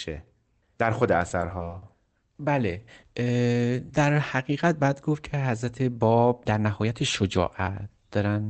میشه در خود اثرها بله در حقیقت بعد گفت که حضرت باب در نهایت شجاعت دارن